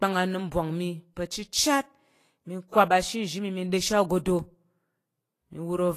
kpang a nung mɓyang mi pa̱ chichat mi kwaba shimshimi mi nda sha godo mi wuro